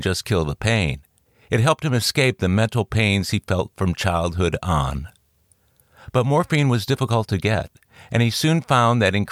just kill the pain. It helped him escape the mental pains he felt from childhood on. But morphine was difficult to get, and he soon found that